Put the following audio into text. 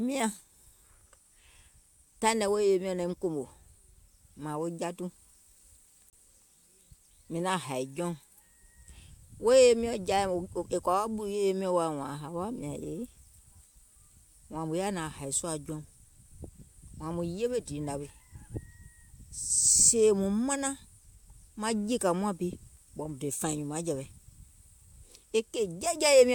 Miȧŋ taìŋ nɛ wo yèye miɔ̀ŋ naim kòmò, mȧȧŋ wo jatù, mìŋ naŋ hȧi jɔùŋ, wo yèye miɔ̀ŋ jȧa è kɔ̀ȧ wa ɓùi yèye miɔ̀ŋ woȧ wȧȧŋ hȧwa mìȧŋ èe, mùŋ yaȧ naȧŋ hàì sùȧ jɔùŋ, wààŋ mùŋ yewe dìì nȧwèè, sèè mùŋ manaŋ maŋ jìkȧ muȧŋ bi ɓɔ̀ mùŋ dè fàìŋ nyùùŋ maŋjɛ̀wɛ, e keì jɛɛ̀jɛɛ̀ yèye miɔ̀ŋ